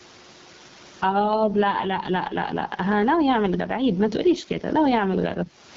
اه لا لا لا لا لا ها ناوي اعمل غدا عيب ما تقوليش كده ناوي اعمل غدا